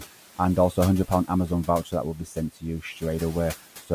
and also a £100 Amazon voucher that will be sent to you straight away. So